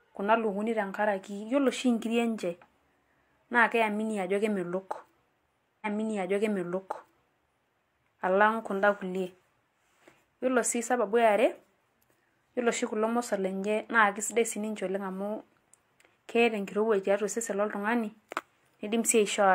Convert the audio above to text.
kuna ilukunguni teng'araki iyeloo sii nkirii enchee naa keamini ajo kemelook alang kundaa nkulee. Yeloo sii sababu e are eiyelo sii kuloo mooso lenye naa kesidai sii ninchee amu keeta nkirewaaj teatu sesen lo iltung'ani neidiim ashoo